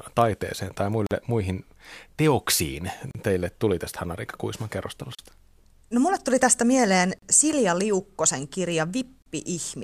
taiteeseen tai muille, muihin teoksiin teille tuli tästä Hanna-Riikka Kuisman kerrostelusta? No mulle tuli tästä mieleen Silja Liukkosen kirja Vippi-ihmisiä.